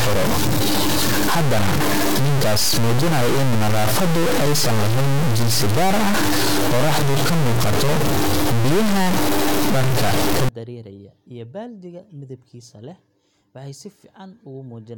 xiro, haddana ninkaas muujinayo in nadaafaddu aysan lahayn jinsi gaar ah. Qorraxda ka muuqata, biyaha dharka ka dareeraya, iyo baaldiga midabkiisa leh waxay si fiican ugu